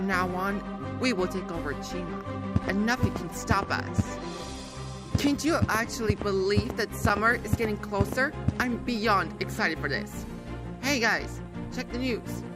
now on, we will take over Chima. And nothing can stop us. Can't you actually believe that summer is getting closer? I'm beyond excited for this. Hey guys, check the news.